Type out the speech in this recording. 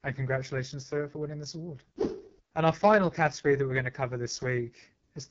And congratulations to it for winning this award. And our final category that we're going to cover this week is